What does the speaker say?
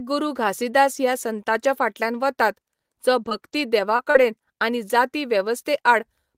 गुरू घासीदास ह्या संताच्या फाटल्यान वतात, जो भक्ति देवाकडेन आनी जाती वेवस्थे आड